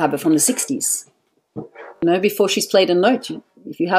cover from the 60s? know, before she's played a note, if you have